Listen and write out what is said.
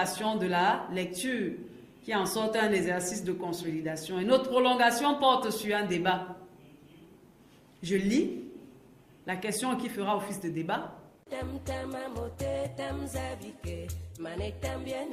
de la lecture, qui en sorte un exercice de consolidation. Et notre prolongation porte sur un débat. Je lis la question qui fera office de débat